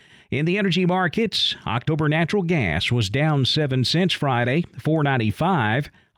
In the energy markets, October natural gas was down 7 cents Friday, 495.